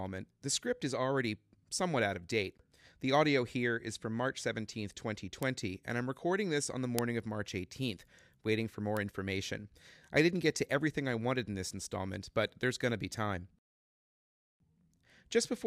installment, the script is already somewhat out of date. The audio here is from March 17, 2020, and I'm recording this on the morning of March 18th, waiting for more information. I didn't get to everything I wanted in this installment, but there's going to be time. Just before